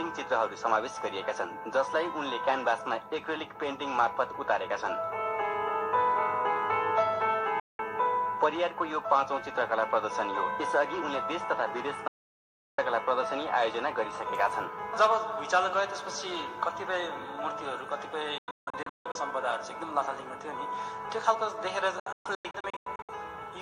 चित्रहरू समावेश गरिएका छन् जसलाई उनले क्यानभासमा एक्रेलिक पेन्टिङ मार्फत उतारेका छन् परियारको यो पाँचौँ चित्रकला प्रदर्शनी हो यसअघि उनले देश तथा विदेशमा चित्रकला प्रदर्शनी आयोजना गरिसकेका छन् जब भुइँचालो गयो त्यसपछि कतिपय मूर्तिहरू कतिपय मन्दिरमा भएको सम्पदाहरू चाहिँ एकदम लथालिङ्ग थियो नि त्यो खालको देखेर आफूलाई एकदमै